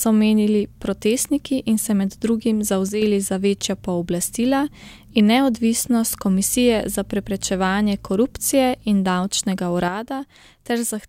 so menili protestniki in se med drugim zavzeli za večja pooblastila in neodvisnost Komisije za preprečevanje korupcije in davčnega urada ter